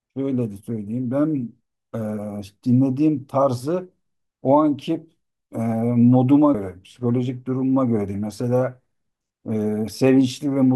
şöyle de söyleyeyim. Ben e, dinlediğim tarzı o anki e, moduma göre, psikolojik durumuma göre dinlerim. Mesela e, sevinçli ve